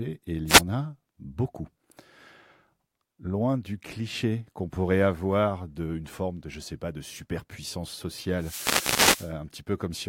et il y en a beaucoup loin du cliché qu'on pourrait avoir d'une forme de, je sais pas, de superpuissance sociale, euh, un petit peu comme si